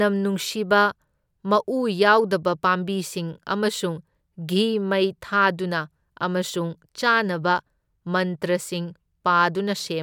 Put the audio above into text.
ꯅꯨꯡꯁꯤꯕ ꯃꯎ ꯌꯥꯎꯗꯕ ꯄꯥꯝꯕꯤꯁꯤꯡ ꯑꯃꯁꯨꯡ ꯘꯤ ꯃꯩ ꯊꯥꯗꯨꯅ ꯑꯃꯁꯨꯡ ꯆꯥꯅꯕ ꯃꯟꯇ꯭ꯔꯁꯤꯡ ꯄꯥꯗꯨꯅ